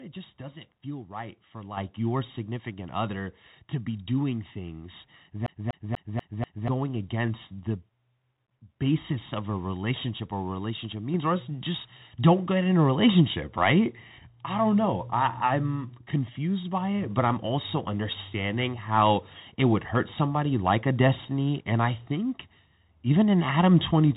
it just doesn't feel right for like your significant other to be doing things that going against the basis of a relationship or a relationship means, or else just don't get in a relationship, right? I don't know. I, am confused by it, but I'm also understanding how it would hurt somebody like a Destiny. And I think even in Adam 22,